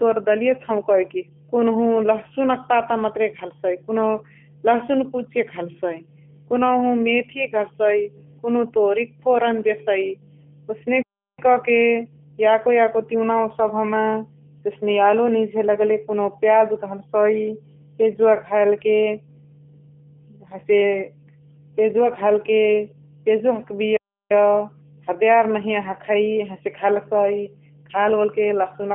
तोर यब दलिया छौकइ कि कुनुहु लह्सुना क पाता मतरे घल्सइ, कुनुहु लह्सुना कुच के घल्सइ, कुनुहु मेथी घल्सइ, कुनुहु तोरिका फोरन देसइ । ओसने क के याको याको तिउनावा सभमा जसने यालो निझे लगले कुनुहु पियाजु घल्सइ, पियाजुवा घाल के हसे पियाजुवा घाल के पियाजुवा हख्बिय हार्डइयार नहिया हखइ हसे घल्सइ घालओल के लहसुन